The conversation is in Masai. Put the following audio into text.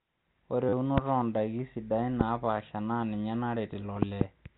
Ore eunot oo ndaiki sidain naapaasha na ninye naret ilo lee